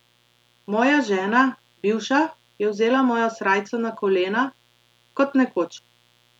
Moja žena, bivša, je vzela mojo srajco na kolena, kot nekoč.